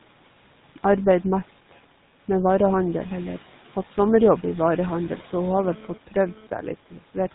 arbeidd mest med varehandel, eller hatt sommerjobb i varehandel, så hun har vel fått prøvd seg litt og vet